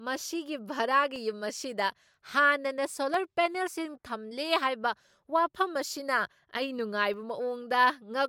ꯃꯁꯤꯒꯤ ꯚꯔꯥꯒꯤ ꯌꯨꯝ ꯑꯁꯤꯗ ꯍꯥꯟꯅꯅ ꯁꯣꯂꯔ ꯄꯦꯅꯦꯜꯁꯤꯡ ꯊꯝꯂꯦ ꯍꯥꯏꯕ ꯋꯥꯐꯝ ꯑꯁꯤꯅ ꯑꯩ ꯅꯨꯡꯉꯥꯏꯕ ꯃꯑꯣꯡꯗ ꯉꯛꯄ